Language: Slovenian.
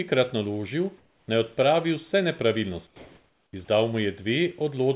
štirikrat naložil, naj odpravi vse nepravilnosti, izdal mu je dve odločbi